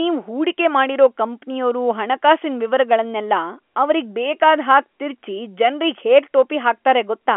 ನೀವ್‌ ಹೂಡಿಕೆ ಮಾಡಿರೋ ಕಂಪ್ನಿಯೋರು ಹಣಕಾಸಿನ್ ವಿವರಗಳ್ನೆಲ್ಲ ಅವ್ರಿಗ್‌ ಬೇಕಾದ್‌ ಹಾಗ್‌ ತಿರ್ಚಿ ಜನ್ರಿಗ್‌ ಹೇಗ್‌ ಟೋಪಿ ಹಾಕ್ತಾರೆ ಗೊತ್ತಾ?